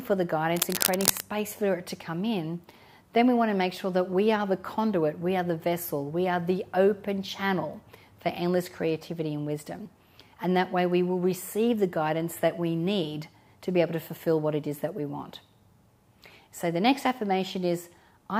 for the guidance and creating space for it to come in, then we want to make sure that we are the conduit, we are the vessel, we are the open channel for endless creativity and wisdom. And that way we will receive the guidance that we need to be able to fulfill what it is that we want. So the next affirmation is, I